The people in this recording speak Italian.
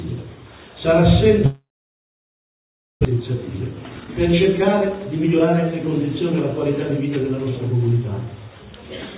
sarà sempre iniziative per cercare di migliorare le condizioni e la qualità di vita della nostra comunità.